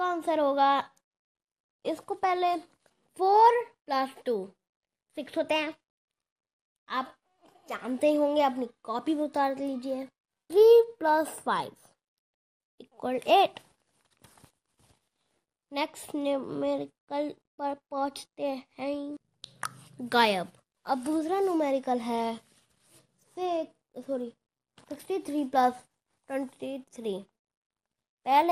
answer होगा इसको पहले फोर प्लस टू सिक्स होते हैं आप जानते ही होंगे अपनी कॉपी भी उतार लीजिए three plus five equal eight next numerical पर पहुँचते हैं गायब अब दूसरा नूमेरिकल है sorry sixty three plus twenty three पहले